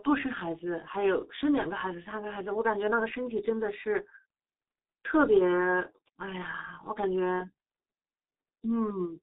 不生孩子，还有生两个孩子、三个孩子，我感觉那个身体真的是特别，哎呀，我感觉嗯，